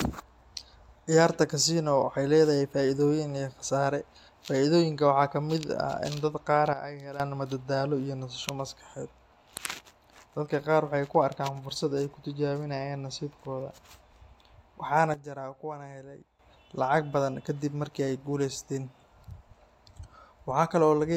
Ciyaarta kasino waxay leedahay faa’iidooyin iyo khasaare. Faa’iidooyinka waxaa ka mid ah in dadka qaar ay helaan madadaalo iyo nasasho maskaxeed. Dadka qaar waxay ku arkaan fursad ay ku tijaabiyaan nasiibkooda, waxaana jira kuwo helay lacag badan kadib markii ay guuleysteen. Waxa kale oo laga